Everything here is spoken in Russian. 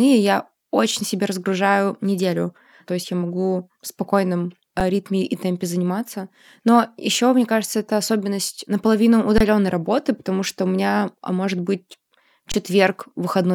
я очень себе разгружаю неделю. То есть я могу в спокойном э, ритме и темпе заниматься. Но еще, мне кажется, это особенность наполовину удаленной работы, потому что у меня а может быть четверг, выходной